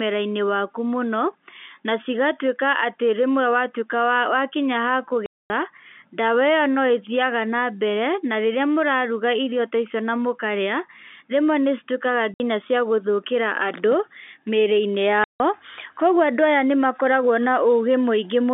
mũmera-inĩ waku mũno, na cigatuĩka atĩ rĩmwe watuĩka nĩ wakinya hakũgetha, ndawa ĩyo no ĩthiaga nambere, na rĩrĩa mũraruga irio taicio na mũkarĩa, rĩmwe cituĩkaga cia gũthũkĩra andũ mĩĩrĩ-inĩ yao. Koguo andũ aya nĩ makoragwo na ũgĩ mũingĩ